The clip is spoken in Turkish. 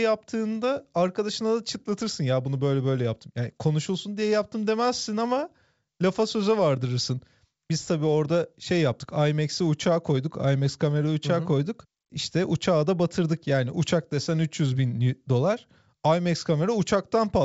yaptığında arkadaşına da çıtlatırsın ya bunu böyle böyle yaptım. Yani konuşulsun diye yaptım demezsin ama lafa söze vardırırsın. Biz tabii orada şey yaptık. IMAX'i uçağa koyduk. IMAX kamera uçağa Hı-hı. koyduk. İşte uçağı da batırdık yani. Uçak desen 300 bin dolar. IMAX kamera uçaktan pahalı.